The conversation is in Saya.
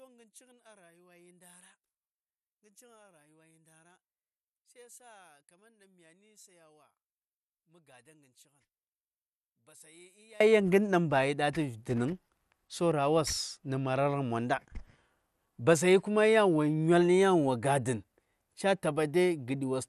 gən cigən a za:r yi ndara, shiyi sa myam saya wa mə gad ŋvncigən, Basay ya yel gəŋ daŋ bayi dafə vi nən to rah shishi, Basayi yan ca myoln wo tabatai məri wos